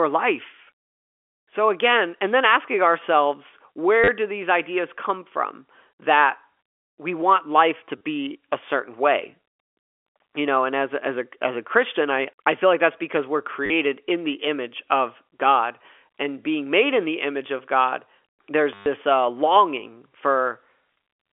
life so again, and then asking ourselves, where do these ideas come from that we want life to be a certain way? You know, and as a, as a as a Christian, I I feel like that's because we're created in the image of God and being made in the image of God, there's this uh, longing for